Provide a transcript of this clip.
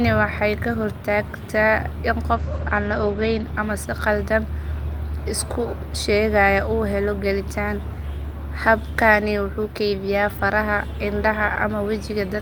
waxay ka hor tagtaa in qof aan la ogayn ama si khaldan isku sheegaya uu helo gelitaan. Habkani wuxuu kaydiyaa faraha, indhaha ama wejiga